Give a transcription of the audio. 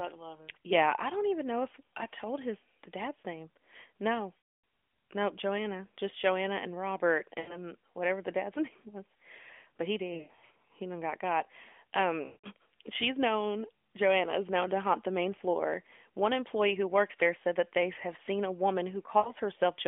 right, the lover. Yeah, I don't even know if I told his the dad's name. No, no, Joanna, just Joanna and Robert, and then whatever the dad's name was. But he did. He done got got. Um, she's known Joanna is known to haunt the main floor. One employee who worked there said that they have seen a woman who calls herself